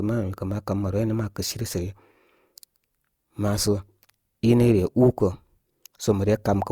mam ami kə̀ ma kamə maroroi ay nə́ ma kɨsiri, sə ryə. Ma so i nə í re ukə. So mə re kamkə́